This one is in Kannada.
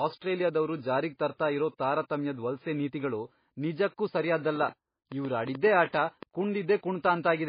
ಆಸ್ಟ್ರೇಲಿಯಾದವ್ರು ಜಾರಿಗ್ ತರ್ತಾ ಇರೋ ತಾರತಮ್ಯದ್ ವಲ್ಸೆ ನೀತಿಗಳು ನಿಜಕ್ಕೂ ಸರಿಯಾದ್ದಲ್ಲ, ಇವ್ರಾಡಿದ್ದೇ ಆಟ, ಕುಣ್ದಿದ್ದೇ ಕುಣ್ತ ಅಂತಾಗಿದೆ!